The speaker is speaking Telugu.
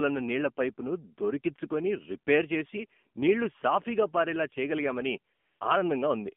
నీళ్ళ పైపును దొరికిచ్చుకొని, రిపేర్ చేసి, నీళ్ళు సాఫీగా పారేలా చేయగలిగామని ఆనందంగా ఉంది.